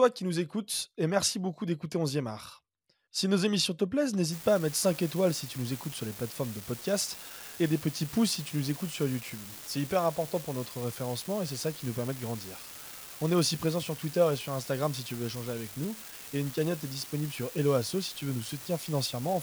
toi qui nous écoutes et merci beaucoup d'écouter Onzième art. Si nos émissions te plaisent, n'hésite pas à mettre 5 étoiles si tu nous écoutes sur les plateformes de podcast et des petits pouces si tu nous écoutes sur YouTube. C'est hyper important pour notre référencement et c'est ça qui nous permet de grandir. On est aussi présent sur Twitter et sur Instagram si tu veux échanger avec nous. Et une cagnotte est disponible sur HelloAsso si tu veux nous soutenir financièrement en